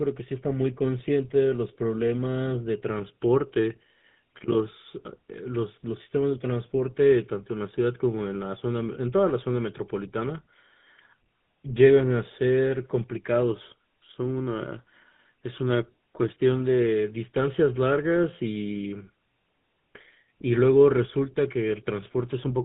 creo que sí está muy consciente de los problemas de transporte los, eh, los, los sistemas de transporte, tanto en la ciudad como en la zona, en toda la zona metropolitana, llegan a ser complicados. Son una, es una cuestión de distancias largas y, y luego resulta que el transporte es un poco